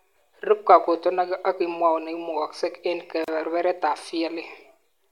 Rup kakotonaik ak kimwou neimukasek eng kebebertaab VLE